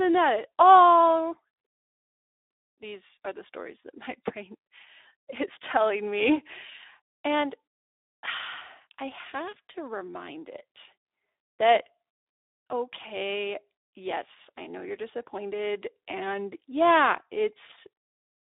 in that at all. These are the stories that my brain is telling me. And I have to remind it that, okay, yes, I know you're disappointed. And yeah, it's